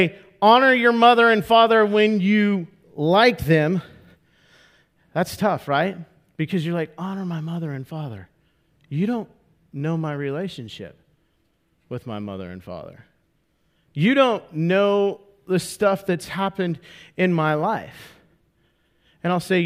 honor your mother and father when you like them. That's tough, right? Because you're like, honor my mother and father. You don't know my relationship with my mother and father. You don't know the stuff that's happened in my life. And I'll say, you